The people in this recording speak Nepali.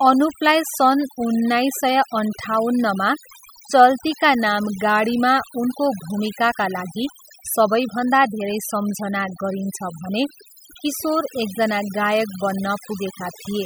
अनुपलाई सन् उन्नाइस सय अन्ठाउन्नमा 'चलती का नाम गाडी'मा उनको भूमिकाका लागि सबैभन्दा धेरै सम्झना गरिन्छ भने किशोर एकजना गायक बन्न पुगेका थिए।